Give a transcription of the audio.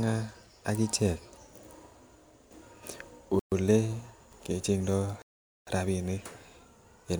ak ichek olekechengdo rapinik en